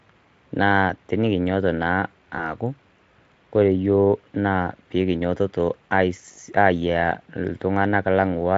naa tenekinyoito naa aaku, ore iyiok naa ayiaiya naa ltung'anak lang' naa